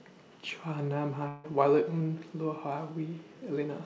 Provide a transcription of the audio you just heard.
Chua Nam Hai Violet Ng Lui Hah Wah Elena